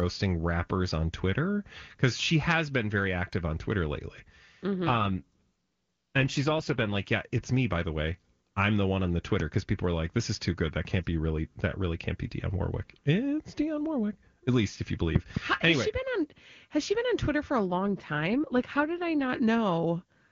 roasting rappers on Twitter because she has been very active on Twitter lately. Mm-hmm. Um, and she's also been like, yeah, it's me, by the way. I'm the one on the Twitter because people are like, this is too good. That can't be really, that really can't be Dionne Warwick. It's Dionne Warwick at least if you believe. How, anyway, has she been on? Has she been on Twitter for a long time? Like, how did I not know